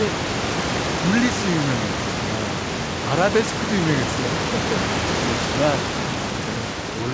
이제 둘리스 유명했고 어, 아라베스크도 유명했어요. 그렇지만 어, 저는